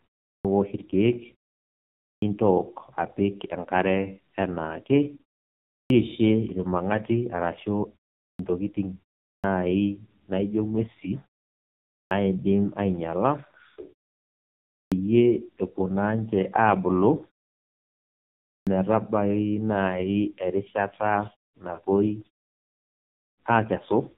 irkiek nintook apik enkare enaake nirishie irmang'ati ashuu intokitin naaji naijio ing'uesin naidim ainyiala peyie epuo naa ninche aabulu metabai naaji erishata napuoi aakesu